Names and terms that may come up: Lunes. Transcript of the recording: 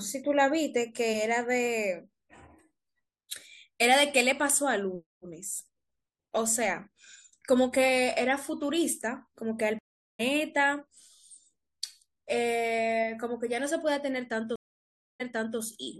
sé si tú la viste, que era de, era de qué le pasó a Lunes. O sea, como que era futurista, como que el planeta eh, como que ya no se podía tener tantos hijos,